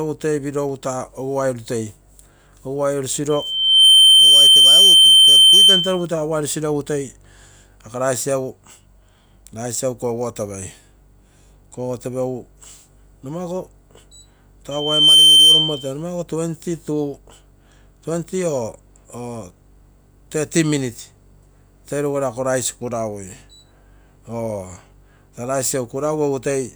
egu toi piro egu taa oguai orutei. Oguai orusiro, oguai tepaigu ei otu, tee kui temterugu taa oguai orusiro egu toi ako rice, rice egu koguo topei, koguo tope gu nomaku taa oguai mani un-urugoromo taa nomaku twenty, two, twenty or twenty mins toi loguro ako rice kuragui or taa rice egu kuraugu egu toi